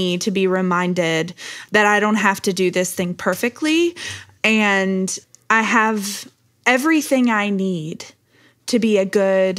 to be reminded that I don't have to do this thing perfectly. And I have everything I need to be a good